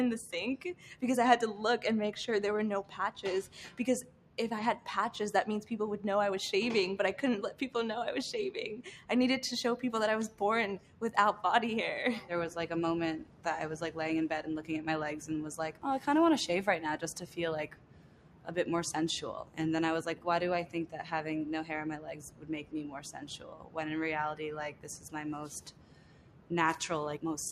in the sink because I had to look and make sure there were no patches because if I had patches, that means people would know I was shaving, but I couldn't let people know I was shaving. I needed to show people that I was born without body hair. There was like a moment that I was like laying in bed and looking at my legs and was like, oh, I kind of want to shave right now just to feel like a bit more sensual. And then I was like, why do I think that having no hair on my legs would make me more sensual? When in reality, like, this is my most natural, like, most